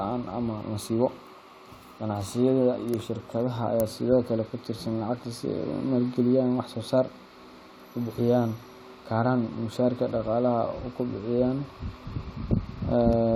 la’aan ama masiibo. Ganacsiyada iyo shirkadaha ayaa sidoo kale ku tiirsan lacagta si ay u maalgeliyaan wax soo saar, u